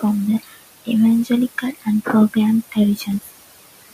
from the evangelical and programmed traditions.